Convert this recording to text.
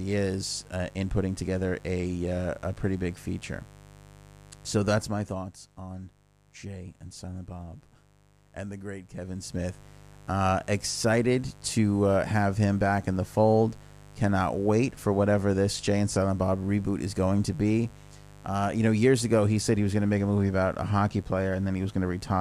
he is uh, in putting together a, uh, a pretty big feature. So that's my thoughts on Jay and Silent Bob and the great Kevin Smith. Uh, excited to uh, have him back in the fold. Cannot wait for whatever this Jay and Silent Bob reboot is going to be. Uh, you know, years ago, he said he was going to make a movie about a hockey player and then he was going to retire.